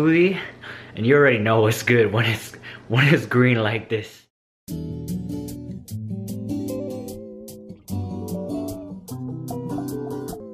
smoothie, and you already know what's good when it's when it's green like this.